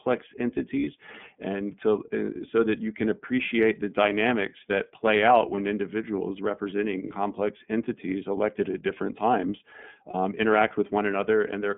entities, and to uh, so that you can appreciate the dynamics that play out when individuals representing complex entities elected at different times um, interact with one one another and their